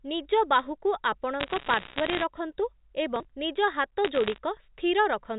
ନିଜ ବାହୁକୁ ଆପଣଙ୍କ ପାର୍ଶ୍ଵରେ ରଖନ୍ତୁ ଏବଂ ନିଜ ହାତଯୋଡ଼ିକ ସ୍ଥିର